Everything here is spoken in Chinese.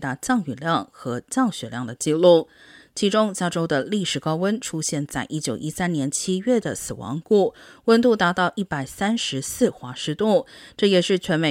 大降雨量和降雪量的记录。其中，加州的历史高温出现在一九一三年七月的死亡谷，温度达到一百三十四华氏度，这也是全美